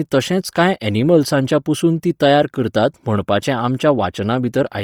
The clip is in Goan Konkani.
तशेंच कांय एनिमल्साच्या पसून ती तयार करतात म्हणपाचे आमच्या वाचनां भितर